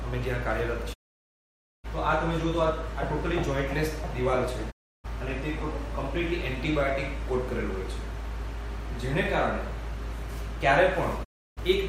અમે જ્યાં કાર્યરત તો આ તમે જુઓ તો આ ટોટલી જોઈન્ટલેસ દિવાલ છે અને તે કમ્પ્લીટલી એન્ટીબાયોટિક કોટ કરેલું હોય છે જેને કારણે ક્યારે પણ એક